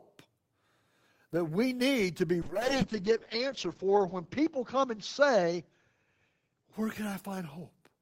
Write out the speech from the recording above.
that we need to be ready to give answer for when people come and say, Where can I find hope?